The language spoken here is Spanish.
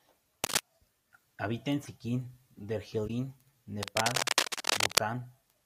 Habita en Sikkim, Darjeeling, Nepal, Bután